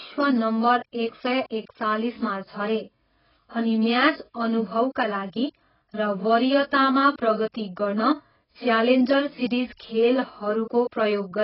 विश्व नम्बर एक सय एकचालिसमा झरे अनि म्याच अनुभवका लागि र वरीयतामा प्रगति गर्न च्यालेन्जर सिरिज खेलहरूको प्रयोग